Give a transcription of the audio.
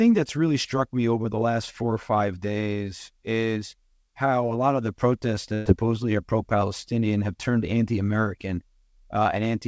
thing that's really struck me over the last four or five days is how a lot of the protests that supposedly are pro-Palestinian have turned anti-American uh, and